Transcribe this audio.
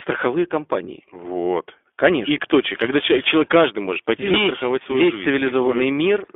страховые компании. Вот. Конечно. И кто че? Когда человек, каждый может пойти весь, застраховать свою весь жизнь. Весь цивилизованный свою... мир